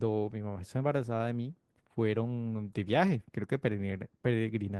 mi mamá estaba embarazada de mí, fueron de viaje, creo que peregrin- peregrinación